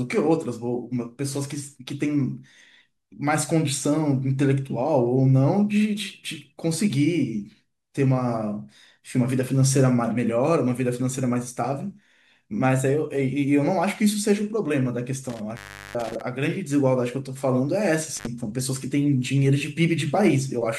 do que outras, ou uma- pessoas que, que têm mais condição intelectual ou não de, de, de conseguir ter uma, enfim, uma vida financeira ma- melhor, uma vida financeira mais estável. Mas aí eu, e- e eu não acho que isso seja o problema da questão. a grande desigualdade que eu estou falando é essa, assim. São pessoas que têm dinheiro de PIB de país. Eu acho